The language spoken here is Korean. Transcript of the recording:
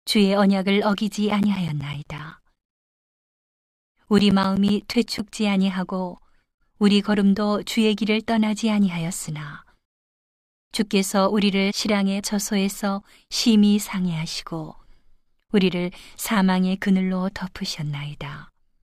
주의 언약을 어기지 아니하였나이다. 우리 마음이 퇴축지 아니하고 우리 걸음도 주의 길을 떠나지 아니하였으나 주께서 우리를 실랑의 저소에서 심히 상해하시고 우리를 사망의 그늘로 덮으셨나이다.